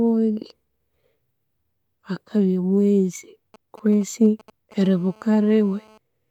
amooli, akabya mughezi kwesi eribuuka liwe,